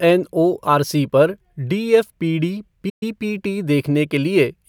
ONORC पर DFPD PPT देखने के लिए